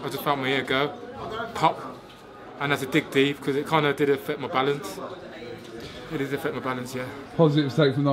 I just felt my ear go, pop, and had to dig deep because it kind of did affect my balance. It did affect my balance, yeah. Positive take from night.